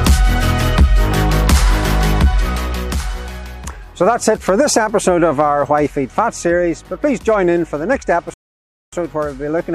So that's it for this episode of our Why Feed Fat series, but please join in for the next episode where we'll be looking